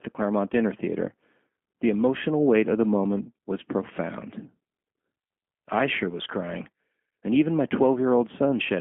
the Claremont Dinner Theater, the emotional weight of the moment was profound. I sure was crying. And even my 12 year old son shed